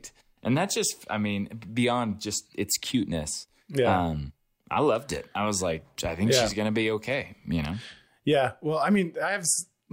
And that's just, I mean, beyond just its cuteness. Yeah. Um, I loved it. I was like, I think yeah. she's gonna be okay. You know. Yeah. Well, I mean, I have